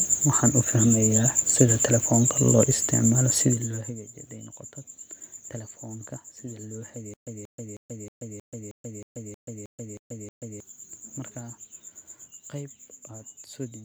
waxan ufahmaya sida telefon loisticmalo sida lohagajiyo telefonka, marka cilmi waye hada ubahato